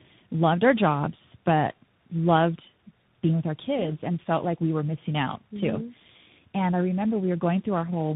loved our jobs, but loved being with our kids yeah. and felt like we were missing out too. Mm-hmm. And I remember we were going through our whole